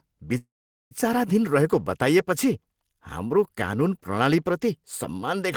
विचाराधीन रहेको बताइएपछि हाम्रो कानुन प्रणालीप्रति सम्मान